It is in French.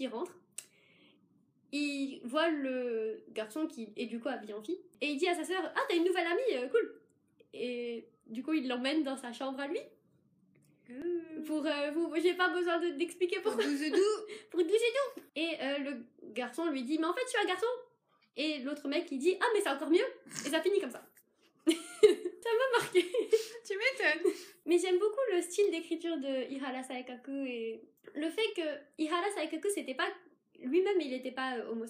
rentre il voit le garçon qui est du coup habillé en fille et il dit à sa sœur Ah, t'as une nouvelle amie, euh, cool Et du coup, il l'emmène dans sa chambre à lui. Mmh. Pour euh, vous, j'ai pas besoin d'expliquer pourquoi. Pour doux. pour doux et Et euh, le garçon lui dit Mais en fait, je suis un garçon. Et l'autre mec, il dit Ah, mais c'est encore mieux. Et ça finit comme ça. ça m'a marqué. tu m'étonnes. Mais j'aime beaucoup le style d'écriture de Ihara Saekaku et le fait que Ihara Saekaku, c'était pas lui-même, il n'était pas euh,